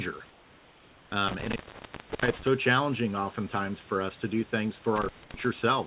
Um, so challenging, oftentimes, for us to do things for selves,